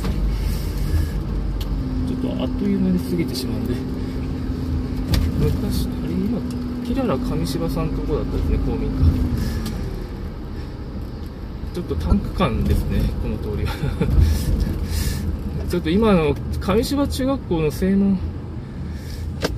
ちょっとあっという間に過ぎてしまうんで、昔、あれ、今、木原上芝さんのとこだったですね、公民館。ちょっと短区間ですね、この通りは。ちょっと今の上芝中学校の正門、